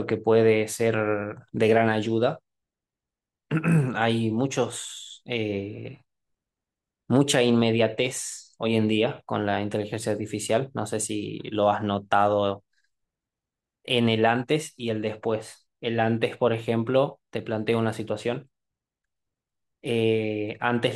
que puede ser de gran ayuda. Hay muchos, eh, mucha inmediatez hoy en día con la inteligencia artificial. No sé si lo has notado en el antes y el después. El antes, por ejemplo, te planteo una situación. eh, antes